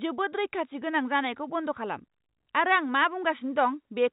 जोबोद रैखाथि गोनां जानायखौ बन्द खालाम आरो आं मा बुंगासिनो दं, बेखौ